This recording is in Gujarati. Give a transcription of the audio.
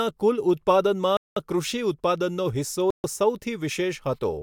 કુલ ઉત્પાદનમાં કૃષિ ઉત્પાદનનો હિસ્સો સૌથી વિશેષ હતો.